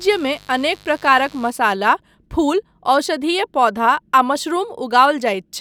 राज्यमे अनेक प्रकारक मसाला, फूल, औषधीय पौधा आ मशरूम उगाओल जाइत